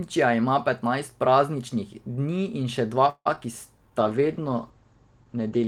Nemčija ima petnajst prazničnih dni in še dva, ki sta vedno nedelja.